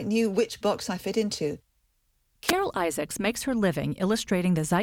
knew which box I fit into. Carol Isaacs makes her living illustrating the